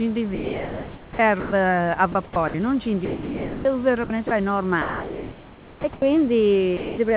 nci ndi fiat, ferru a vapori non nci ndi fiat u' ferr'e prenciai normali, e quindi si